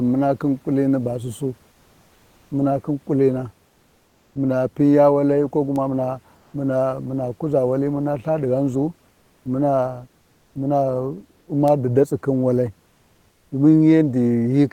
muna khin ƙulini ba sussu. Muna khin ƙulina muna pinya walayu ko gma muna-muna muna kuʒa wali muna Ltha ɗi ghanzu, muna muna Ummaɗi datsi khin walai, wuyan taddi